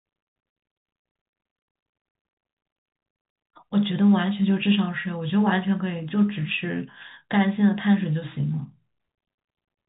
我觉得完全就是智商税，我觉得完全可以就只吃干净的碳水就行了。